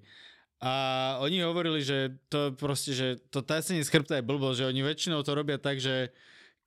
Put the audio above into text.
A oni hovorili, že to proste, že to tajcenie z chrbta je blbo, že oni väčšinou to robia tak, že